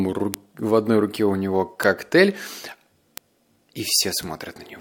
ру... в одной руке у него коктейль, и все смотрят на него.